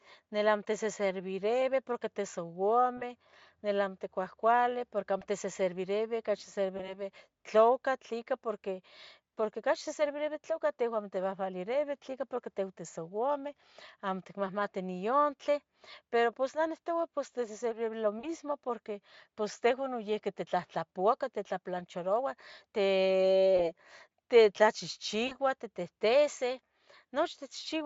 nel amo. teseserverevih, porque tesouameh. nel amo tecuahcuale, porque amo. teseserverevi, ocachi servereve. tlokatl, tlica, porque, porque. cachi serverevi tlocatl, tehvan. amo tivahvalerevih, ¿tlici?. porque tehuan tesouameh, amo itmahmati niyontli pero pos, neh nihtoua pues. pos tisesrviroua lo mismo. porque pos tehuan noyihqui. titlahtlapuacah titlaplancharoua. te- tetlachenchiuah. tetehteseh, nochtih itchiuo.